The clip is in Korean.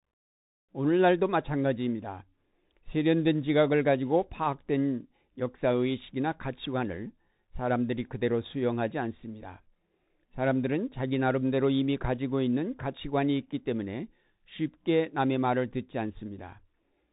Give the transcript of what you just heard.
오늘날도 마찬가지입니다. 세련된 지각을 가지고 파악된 역사의식이나 가치관을 사람들이 그대로 수용하지 않습니다. 사람들은 자기 나름대로 이미 가지고 있는 가치관이 있기 때문에 쉽게 남의 말을 듣지 않습니다.